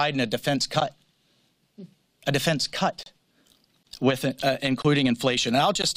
Biden a defense cut, a defense cut, with uh, including inflation. And I'll just